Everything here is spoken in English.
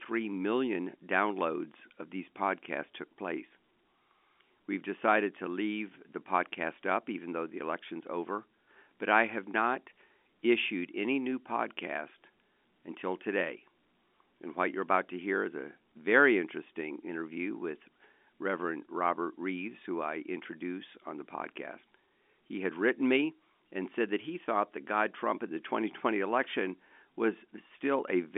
million downloads of these podcasts took place. We've decided to leave the podcast up, even though the election's over, but I have not issued any new podcast until today. And what you're about to hear is a very interesting interview with Reverend Robert Reeves, who I introduce on the podcast. He had written me and said that he thought that God in the 2020 election was still a